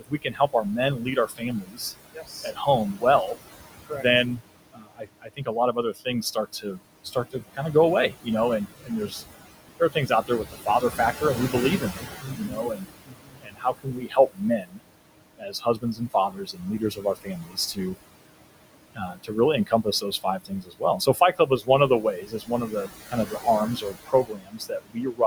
if we can help our men lead our families yes. at home well, Correct. then uh, I, I think a lot of other things start to start to kind of go away, you know, and, and there's, there are things out there with the father factor and we believe in that, mm-hmm. you know, mm-hmm. and, mm-hmm. and how can we help men as husbands and fathers and leaders of our families to, uh, to really encompass those five things as well. So Fight Club is one of the ways, is one of the kind of the arms or programs that we